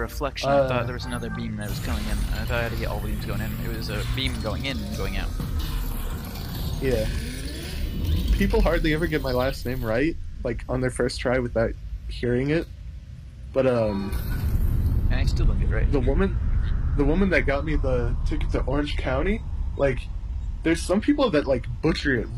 reflection. Uh, I thought there was another beam that was coming in. I thought I had to get all beams going in. It was a beam going in and going out. Yeah. People hardly ever get my last name right, like on their first try without hearing it, but um, and I still don't get right. The woman, the woman that got me the ticket to Orange County, like, there's some people that like butcher it